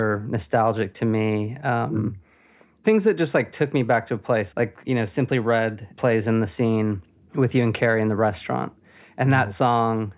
were nostalgic to me. Um, things that just like took me back to a place, like, you know, Simply Red plays in the scene with you and Carrie in the restaurant. And that mm-hmm. song,